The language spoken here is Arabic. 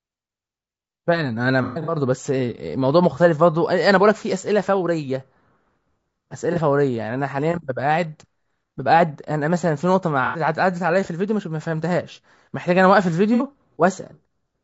فعلا انا معاك برضو بس إيه، إيه، موضوع مختلف برضو انا أنا بقولك في اسئله فوريه اسئله فوريه يعني انا حاليا ببقى قاعد ببقى قاعد انا مثلا في نقطه ما عدت عدت عدت عليا في الفيديو مش ما فهمتهاش محتاج انا اوقف الفيديو واسال